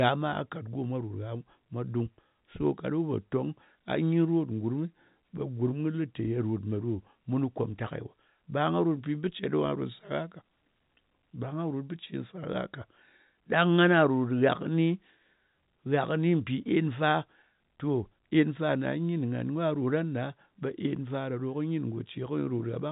Gha mwa dun. So ka upoton a nyin rot ngurum ɓa gurum kɨ li te nye rot mɨɗo kɨ komtak nyewo? Ba gha rot bije ɗin sar gha ka ɗan gha rot gha lɨ ni pi ēnfa ko ā nyin gha ɗa mwa rot gha ɗa, ɓa ēnfa kɨ nyin goce kɨ rot gha bang.